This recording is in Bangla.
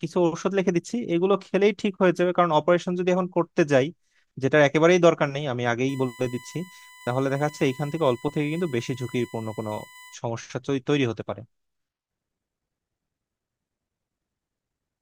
কিছু ওষুধ লিখে দিচ্ছি এগুলো খেলেই ঠিক হয়ে যাবে কারণ অপারেশন যদি এখন করতে যাই যেটার একেবারেই দরকার নেই আমি আগেই বলে দিচ্ছি তাহলে দেখা যাচ্ছে এখান থেকে অল্প থেকে কিন্তু বেশি ঝুঁকিপূর্ণ কোনো সমস্যা তৈ- তৈরি হতে পারে